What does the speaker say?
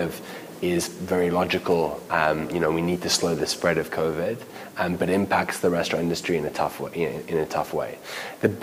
is very logical. Um, you know, we need to slow the spread of COVID, um, but impacts the restaurant industry in a tough way. in a tough way, the